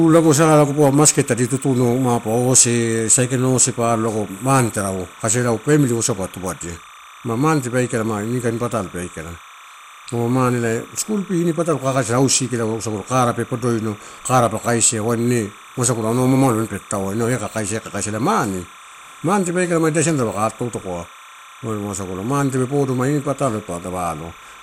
lago sa pua sa masket tadi tutuno mapa ose. Sai kain ose tapa alo lago mane tarau. Kasi ela au family wasau pa tupadia ma-mane tape aikala ma ini kain patalo ma pe aikala. So mane elai skul fee ini patalo kakaisia hausi ela wasagula, kara pe podoino kara pa kaisia wain ine wasagula auna amaamalo pe tataua, inau eh kai kaisi eh kai kaisi ela mane. Mane tape aikala ma ida siamela dapaka totokoa, umano wasagula mane podo ma ini patalo daba alo.